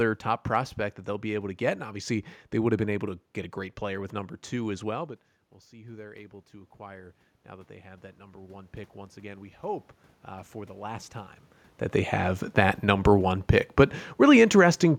top prospect that they'll be able to get. And obviously, they would have been able to get a great player with number two as well, but we'll see who they're able to acquire now that they have that number one pick once again. We hope uh, for the last time that they have that number one pick. But really interesting